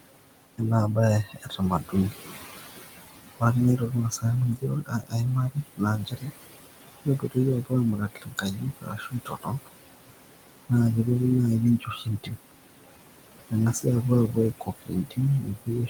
naa embaye e tamaduni ore ake naaji tormaasae amu ninche aimaki naa inchere ore epuoitoi aapuo aamurat inkayiok arashu aitoton naa kepuo ake naaji ninchosho entim, neng'asi aapuo aapuo aikok tentim nepuoi aisho